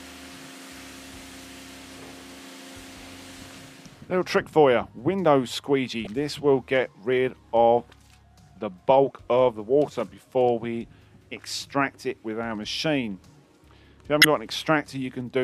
Little trick for you, window squeegee. This will get rid of the bulk of the water before we extract it with our machine. If you haven't got an extractor, you can do